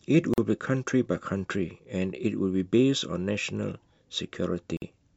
IT will be country by country and IT will be based on national security